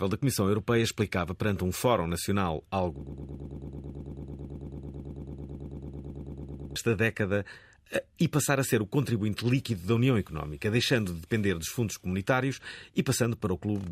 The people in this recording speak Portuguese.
da Comissão Europeia explicava perante um fórum nacional algo desta década eh, e passar a ser o contribuinte líquido da União Económica, deixando de depender dos fundos comunitários e passando para o clube